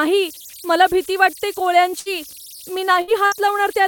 नाही! मला भीती वाटते कोळ्यांची. मी नाही हात लावणार